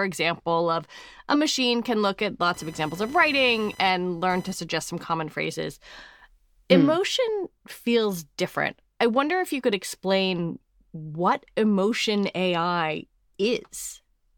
example of a machine can look at lots of examples of writing and learn to suggest some common phrases. Mm. Emotion feels different. I wonder if you could explain what emotion AI is